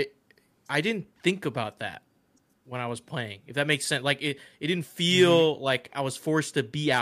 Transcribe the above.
I didn't think about that when I was playing. If that makes sense. Like it it didn't feel mm-hmm. like I was forced to be